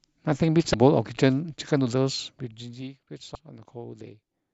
nothing beats bowl of kitchen chicken noodles with zingy red sauce on the cold day